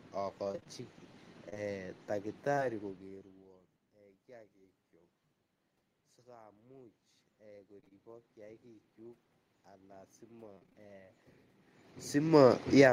ogochi takitari kogerwon ee kiagikyuk sikamuch koribok kiagikyuk ala simo ee simo